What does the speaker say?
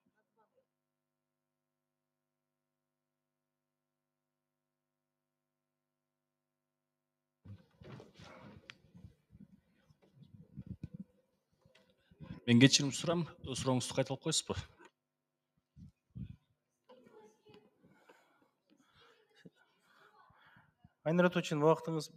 мен кешірім сұрам сұрағыңызды қайталап қойсыз ба айнұр убактыңыз уақытыңыз